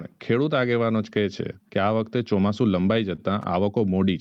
ખેડૂત આગેવાનો જ કહે છે કે આ વખતે ચોમાસું લંબાઈ જતાં આવકો મોડી